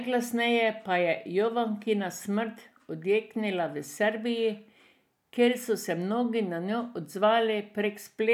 Najglasneje pa je Jovankina smrt odjeknila v Srbiji, kjer so se mnogi nanjo odzvali prek